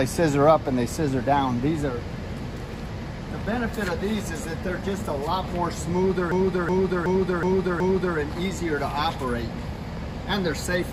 they scissor up and they scissor down. These are the benefit of these is that they're just a lot more smoother and easier to operate. And they're safer